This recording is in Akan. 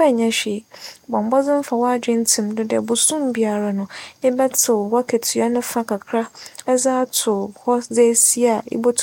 nnyɛ hwee. Bͻ mbͻdznen fa w'adwen tsim do dɛ, bosoom biara no ebɛtsew w'akatua no fa kakra edze ato hͻ dze esie a ibotum